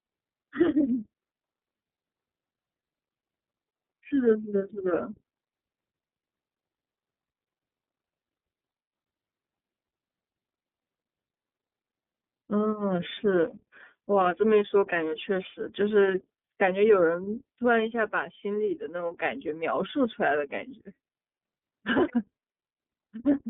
是的，是的，是的，嗯，是，哇，这么一说，感觉确实就是感觉有人突然一下把心里的那种感觉描述出来的感觉，